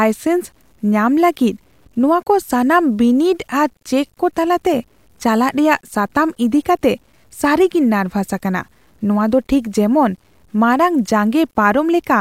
Licence ᱧᱟᱢ ᱞᱟᱹᱜᱤᱫ ᱱᱚᱶᱟ ᱠᱚ ᱥᱟᱱᱟᱢ ᱵᱤᱱᱤᱰ ᱟᱨ ᱪᱮᱠ ᱠᱚ ᱛᱟᱞᱟᱛᱮ ᱪᱟᱞᱟᱜ ᱨᱮᱭᱟᱜ ᱥᱟᱛᱟᱢ ᱤᱫᱤ ᱠᱟᱛᱮ ᱥᱟᱹᱨᱤᱜᱮᱧ ᱱᱟᱨᱵᱷᱟᱥ ᱟᱠᱟᱱᱟ ᱾ ᱱᱚᱶᱟ ᱫᱚ ᱴᱷᱤᱠ ᱡᱮᱢᱚᱱ ᱢᱟᱨᱟᱝ ᱡᱟᱸᱜᱮ ᱯᱟᱨᱚᱢ ᱞᱮᱠᱟ